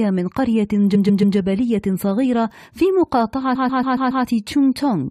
من قرية جبلية صغيرة في مقاطعة تشونغ تونغ